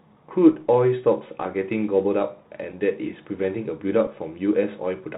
crude oil stocks are getting gobbled up and that is preventing a buildup from U S oil